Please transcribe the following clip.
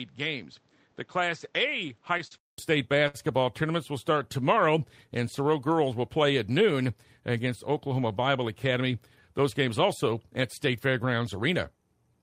games. The Class A high school state basketball tournaments will start tomorrow, and Sorrel girls will play at noon against Oklahoma Bible Academy. Those games also at State Fairgrounds Arena.